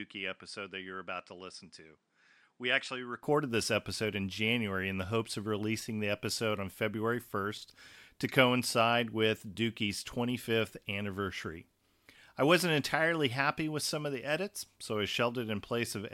Dookie episode that you're about to listen to. We actually recorded this episode in January in the hopes of releasing the episode on February 1st to coincide with Dookie's 25th anniversary. I wasn't entirely happy with some of the edits, so I shelved it in place of